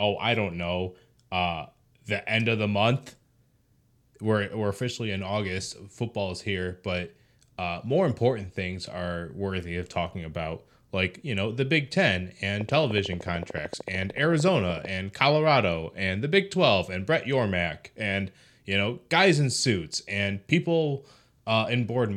oh I don't know uh the end of the month we're we're officially in August football is here but uh more important things are worthy of talking about like you know the Big 10 and television contracts and Arizona and Colorado and the Big 12 and Brett Yormark and you know guys in suits and people uh in board